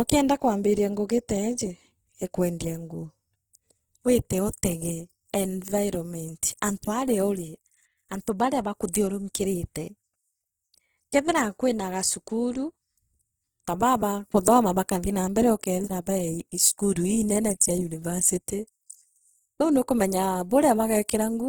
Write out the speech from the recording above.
nookienda kwanjiria ngugi teeji ee kwendia nguu wiite utege environment antuo ana uri antu baria bakuthiurunkirite keethira kwina gacukuru ta baa linenene aa university bau nukamenya buria bageekura